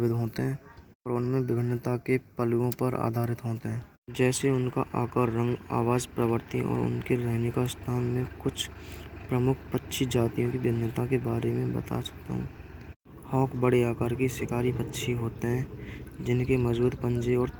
विविध होती हैं। उनमें विविधता के पहलुओं पर आदर्श होते हैं। जैसे उनका आकार रंग आवाज़ प्रवृत्ति और उनके रहने का स्थान में कुछ प्रमुख पक्षी जातियां की विविधता के बारे में बता सकते हैं। हॉक बड़े आकार की शिकारी पक्षी होते हैं। जिनका मज़बूत पंजा और